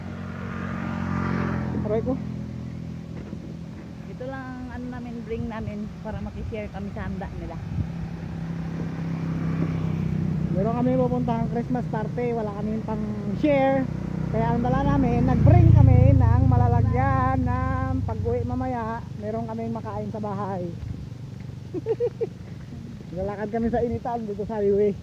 Aray ko. Ito lang ang ano namin, bring namin para makishare kami sa handa nila. Meron kami pupuntahang Christmas party, wala kami pang share. Kaya ang dala namin, nag-bring kami ng malalagyan ng pag-uwi mamaya, meron kami makain sa bahay. Nalakad kami sa initan dito sa highway.